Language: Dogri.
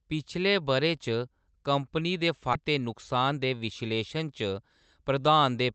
पिछले बʼरे च कंपनी दे ते नुकसान दे विश्लेशन च प्रधान दे